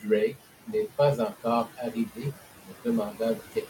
Drake n’est pas encore arrivé ? me demanda le